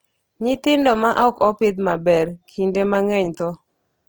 Nyithindo ma ok opidh maber, kinde mang'eny tho.